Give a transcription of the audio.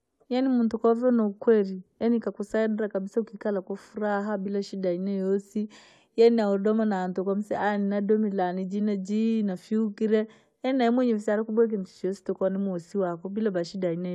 Yaani muntu koo waviire na ukwerii, yaani ikakusaidira kabisa kuikalaa kwa furaha bila shida iriyoosi, yaani noodoma na hantu ukamuseaai ni nadomire ani nijei na jei nafyukire, yaani nayemwenevyo sianikuboiya chirichosi takuu ni mosiwako bila yashida aina